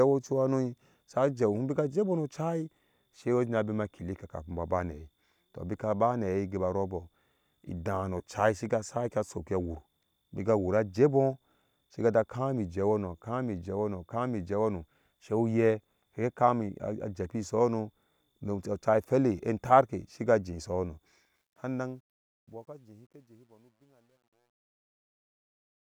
ijɛu ɔchuhano sa jɛu hum bika jɛbɔɔ no chai sai na bema kilikɛ kamin mbɔɔh bana hai tɔh bika bana hai giba rɔbɔɔh idaah no chai shiga saike sok aa wuur bika wuur a jhebɔɔ shiga ja kami jɛu hano kami jɛu hano kami jɛu hano shei nyɛ ekami ajepi shohono sannan mbɔɔ ka jɛhɛ kɛ jehi mbɔɔ nu bina lɛa mbɔɔh a jhɛbɔɔ nu shi